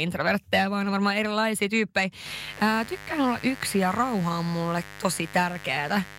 introvertteja, vaan varmaan erilaisia tyyppejä. Ää, tykkään olla yksi ja rauha on mulle tosi tärkeää.